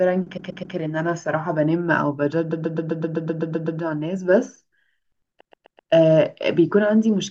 انكر ان انا الصراحة بنم او بجدج على الناس بس آه بيكون عندي